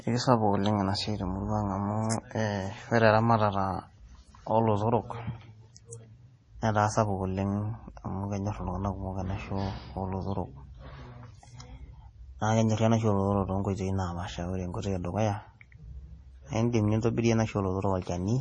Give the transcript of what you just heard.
kisapuk ena siai oleng temurua anag amu ore eramatata oolotorok, netaa sapuk oleng. amu kenyor iltunganak kumok enaisho oolotorok. naa kenyori enaisho oolotorok too nkoitoi napaasha. ore enkoitoi edukuya naa idim nintobirie enaisho oolotorok olchani,